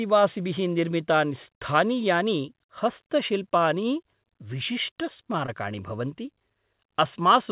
निर्मितानि स्थानीयानि हस्तशिल्पानि विशिष्टस्मारकाणि भवन्ति, अस्मासु